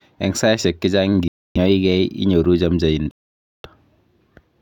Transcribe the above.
Eng saishek chechang nginyaige ,inyoru chamchaindo